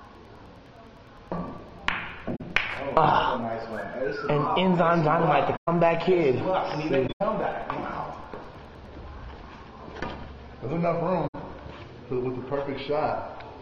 Ah. and wow. Enzyme Dynamite, the comeback kid. He made a comeback. Wow. There's enough room with the perfect shot.